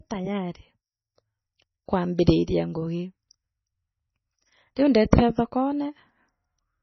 taayari kwa kwambiriria ngugi riu ndeetire thokone